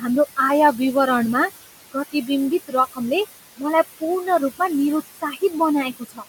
हाम्रो आय विवरणमा प्रतिबिम्बित रकमले मलाई पूर्ण रूपमा निरुत्साहित बनाएको छ।